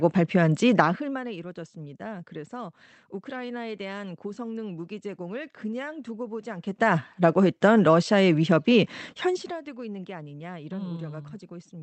발표한 지 나흘 만에 이루어졌습니다. 그래서 우크라이나에 대한 고성능 무기 제공을 그냥 두고 보지 않겠다라고 했던 러시아의 위협이 현실화되고 있는 게 아니냐 이런 음. 우려가 커지고 있습니다.